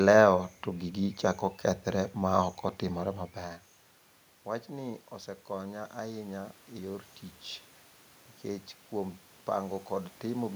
ilewo to gigi chako kethre maok otimore maber. Wachni osekonya ahinya e yor tich. Nikech kuom pango kod timo